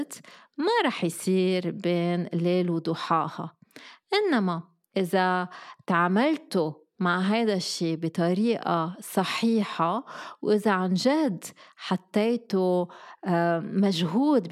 ما رح يصير بين ليل وضحاها إنما إذا تعاملتوا مع هذا الشيء بطريقة صحيحة وإذا عن جد حطيتوا آه، مجهود